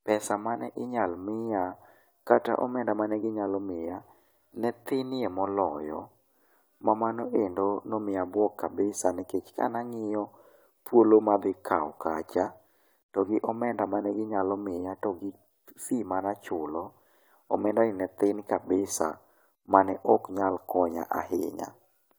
pesa mane inyal miya, kata omenda mane ginyalo miya ne thinie moloyo, ma mano endo nomiyo abuok kabisa nikech kane ang'iyo thuolo madhi kao kacha to gi omenda mane ginyalo miya to gi fee manachulo, omenda ni ne thin kabisa mane ok nyal konya ahinya.